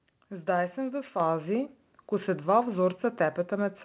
Zdaj sem v fazi, ko se dva vzorca tepeta med